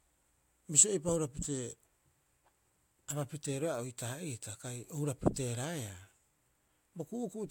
bisio eipa hura pitee aba piteeroeaa oitaa'iita kai o hura piteeraeaa, bo ku'uku